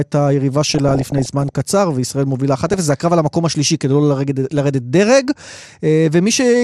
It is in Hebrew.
את היריבה שלה לפני זמן קצר, וישראל מובילה 1-0, זה הקרב על המקום השלישי כדי לא לרדת, לרדת דרג. ומי